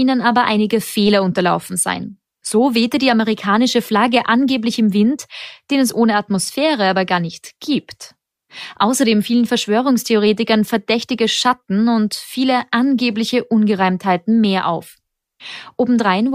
ihnen aber einige Fehler unterlaufen sein. So wehte die amerikanische Flagge angeblich im Wind, den es ohne Atmosphäre aber gar nicht gibt. Außerdem fielen Verschwörungstheoretikern verdächtige Schatten und viele angebliche Ungereimtheiten mehr auf. Obendrein